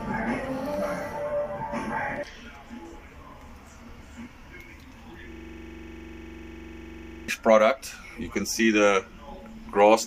finished product. You can see the grass